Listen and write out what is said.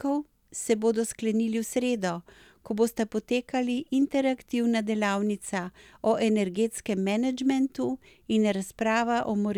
se bodo sklenili v sredo, ko bosta potekali interaktivna delavnica o energetskem menedžmentu in razprava o